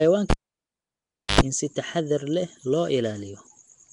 Xayawaanka in si taxadar leh loo ilaaliyo.